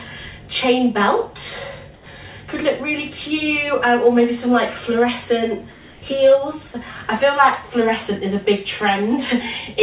chain belt could look really cute um, or maybe some like fluorescent heels. I feel like fluorescent is a big trend